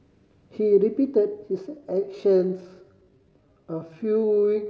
he repeated his actions a few weeks